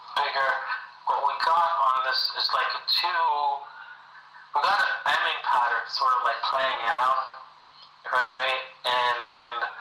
bigger. What we got on this is like a two, we got a bending pattern sort of like playing out, right? And basically,